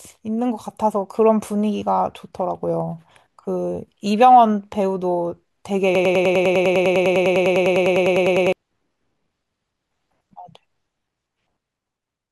있는 것 같아서 그런 분위기가 좋더라고요. 그 이병헌 배우도 되게